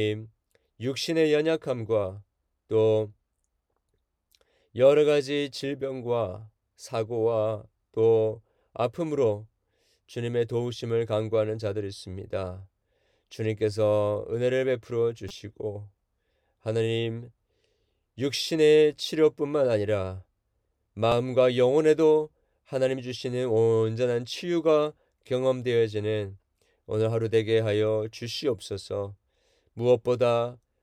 육신의 연약함과 또 여러 가지 질병과 사고와 또 아픔으로 주님의 도우심을 간구하는 자들이 있습니다. 주님께서 은혜를 베풀어 주시고 하나님 육신의 치료뿐만 아니라 마음과 영혼에도 하나님 주시는 온전한 치유가 경험되어지는 오늘 하루 되게 하여 주시옵소서. 무엇보다